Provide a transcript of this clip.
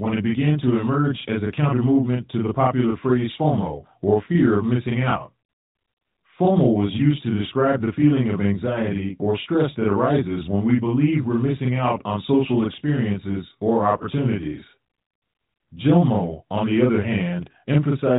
when it began to emerge as a counter movement to the popular phrase FOMO, or fear of missing out. FOMO was used to describe the feeling of anxiety or stress that arises when we believe we're missing out on social experiences or opportunities. Jomo, on the other hand, emphasizes